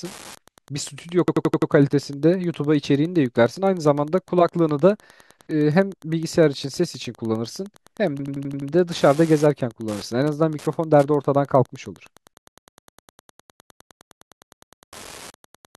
Bir stüdyo kalitesinde YouTube'a içeriğini de yüklersin. Aynı zamanda kulaklığını da e, hem bilgisayar için ses için kullanırsın hem de dışarıda gezerken kullanırsın. En azından mikrofon derdi ortadan kalkmış olur.